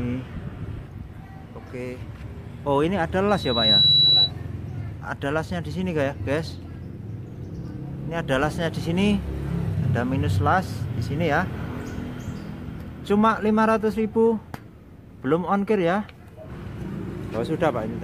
ini. Oke. Oh ini ada las ya Pak ya? Ada lasnya di sini ya guys. Ini ada lasnya di sini. Ada minus las di sini ya. Cuma 500.000 belum ongkir ya. Oh sudah Pak ini